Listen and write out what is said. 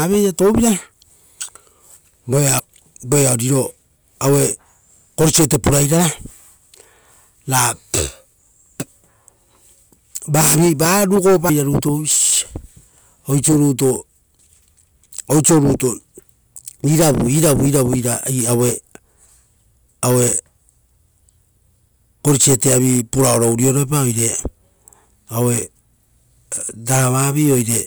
veira touvira, voeao, voeao riro regerii purairara vaa rugo paveira rutu noiso rutu oiso rutu iravu iravu iravu ira aue regeri avi purao urioro epa, oire aue drama avi oire